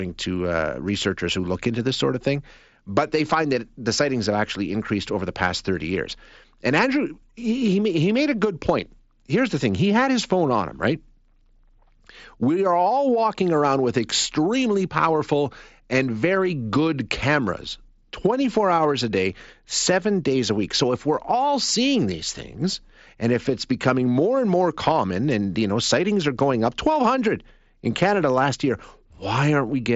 to uh, researchers who look into this sort of thing. But they find that the sightings have actually increased over the past 30 years. And Andrew, he, he made a good point. Here's the thing he had his phone on him, right? We are all walking around with extremely powerful and very good cameras 24 hours a day, seven days a week. So if we're all seeing these things, and if it's becoming more and more common, and you know sightings are going up, 1,200 in Canada last year. Why aren't we getting